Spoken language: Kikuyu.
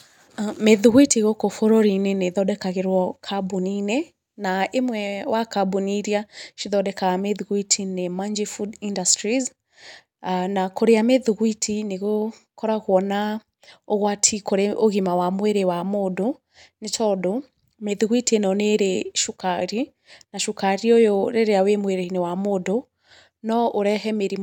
Mĩthuguiti gũkũ bũrũri-inĩ nĩ ĩthondekagĩrwo kambuni-inĩ na ĩmwe ya kambuni iria cithondekaga mĩthuguiti nĩ Manji Food Industries. Na kũrĩa mĩthuguiti nĩ gũkoragwo na ũgwati kũrĩ ũgima wa mwĩrĩ wa mũndũ nĩ tondũ mĩthuguiti ĩno nĩ ĩrĩ cukari na cukari ũcio rĩrĩa wĩ mwĩrĩ-inĩ wa mũndũ no ũrehe mĩrimũ